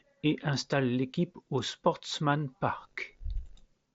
et installe l'équipe au Sportsman's Park.